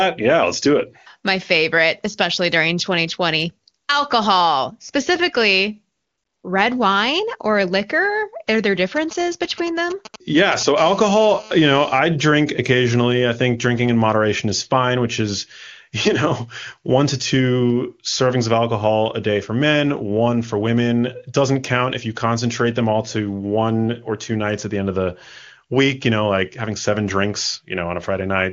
that? Yeah, let's do it. My favorite, especially during 2020, alcohol, specifically red wine or liquor. Are there differences between them? Yeah, so alcohol, you know, I drink occasionally. I think drinking in moderation is fine, which is you know, one to two servings of alcohol a day for men, one for women. doesn't count if you concentrate them all to one or two nights at the end of the week, you know, like having seven drinks, you know, on a Friday night